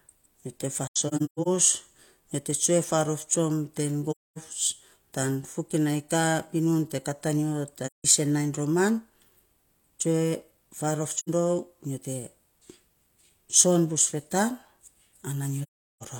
Nyo te faason bus, nyo te tsue faarof ten tan fokinai ka, binun te kat anyo tan sen nainy roman, tsue faarof tsun rou, nyo te soon bus fetari ana nyo goros.